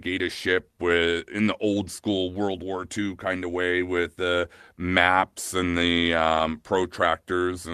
a ship with in the old school World War Two kind of way with the maps and the um, protractors